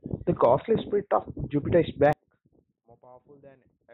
The ghostly spirit of Jupiter is back, more powerful than ever